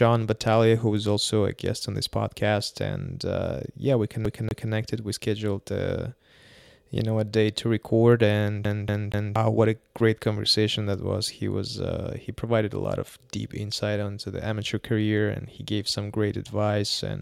Sean Battaglia, who was also a guest on this podcast. And uh, yeah, we connected. We scheduled, uh, you know, a day to record. And wow, what a great conversation that was. He was uh, he provided a lot of deep insight onto the amateur career, and he gave some great advice.